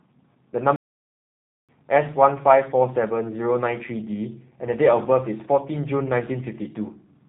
number S one five four seven zero nine three D and date of birth is fourteen June nineteen fifty two